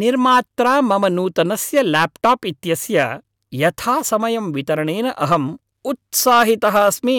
निर्मात्रा मम नूतनस्य ल्याप्टाप् इत्यस्य यथासमयं वितरणेन अहम् उत्साहितः अस्मि।